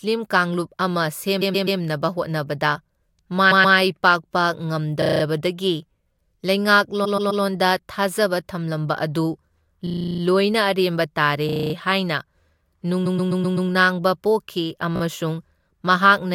ꯀꯥꯡꯂꯨꯞ ꯑꯃ ꯁꯦꯝꯅꯕ ꯍꯣꯠꯅꯕꯗ ꯃꯥꯏ ꯄꯥꯛꯄ ꯉꯝꯗꯕꯗꯒꯤ ꯂꯩꯉꯥꯛꯂꯣꯟꯗ ꯊꯥꯖꯕ ꯊꯝꯂꯝꯕ ꯑꯗꯨ ꯂꯣꯏꯅ ꯑꯔꯦꯝꯕ ꯇꯥꯔꯦ ꯍꯥꯏꯅ ꯅꯨꯡꯅꯥꯡꯕ ꯄꯣꯛꯈꯤ, ꯑꯃꯁꯨꯡ ꯃꯍꯥꯛꯅ